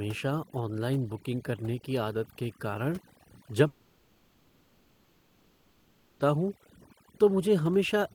हमेशा online booking करने की आदत के कारण जब हूँ तो मुझे हमेशा